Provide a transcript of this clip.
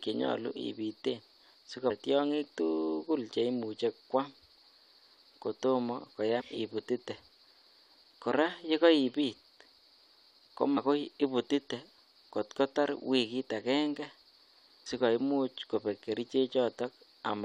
che ibiten si tiong'ik tukul che imuche kwam kotomo koyam ibutite, kora yekoibiit ko makai ibutite kotkoyar wigit akeng'e sikoimuch kobek kerichechoton